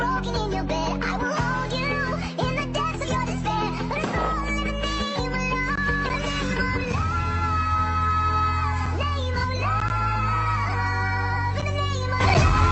broken in your bed.